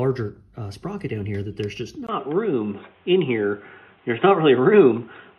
larger uh, sprocket down here, that there's just not room in here. There's not really room